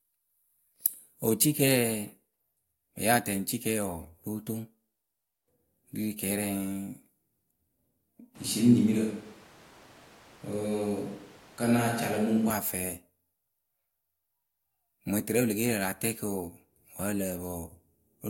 O cikɛɛ. yah tɛŋ cikɛɛ wɔɔ, lóo toŋ ri kɛɛyǝ rɛ ŋ sieni nimirǝ wǝ́ kǝ́ ŋ náa ca lǝ̈ mɨ ŋ ko afɛɛ. mɨŋ tɨrɛ wǝ le ke yee lǝ̈ rǝ atɛɛkǝ wǝǝ, mɨŋ ǝ